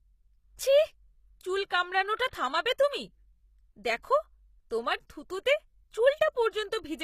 ছিঃ! চুল কামড়ানোটা থামাবে তুমি। দেখো, তোমার থুতুতে চুলটা পর্যন্ত ভিজে